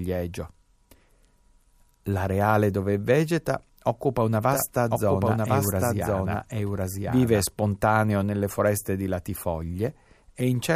ciliegio. L'areale dove vegeta occupa una vasta zona eurasiana. Vive spontaneo nelle foreste di latifoglie e in